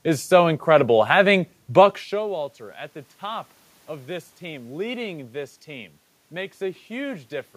is so incredible. Having Buck Showalter at the top of this team, leading this team, makes a huge